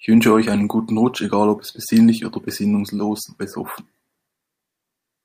Ich wünsche euch einen guten Rutsch, egal ob besinnlich oder besinnungslos besoffen.